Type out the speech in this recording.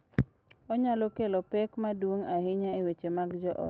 Onyalo kelo pek maduong’ ahinya e weche mag joot.